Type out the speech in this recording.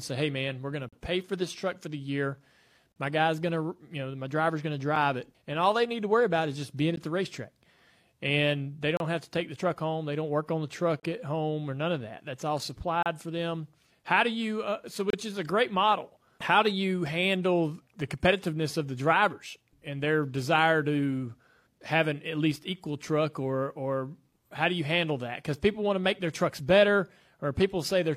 say, "Hey, man, we're going to pay for this truck for the year." My guy's going to, you know, my driver's going to drive it. And all they need to worry about is just being at the racetrack. And they don't have to take the truck home. They don't work on the truck at home or none of that. That's all supplied for them. How do you, uh, so which is a great model. How do you handle the competitiveness of the drivers and their desire to have an at least equal truck or, or how do you handle that? Because people want to make their trucks better or people say their